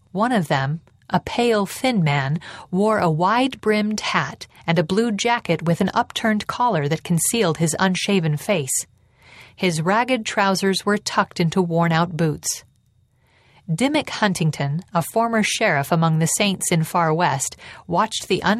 One of them, a pale, thin man, wore a wide brimmed hat and a blue jacket with an upturned collar that concealed his unshaven face. His ragged trousers were tucked into worn out boots. Dimick Huntington, a former sheriff among the Saints in Far West, watched the